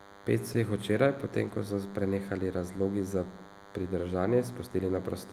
Pet so jih včeraj, potem ko so prenehali razlogi za pridržanje, izpustili na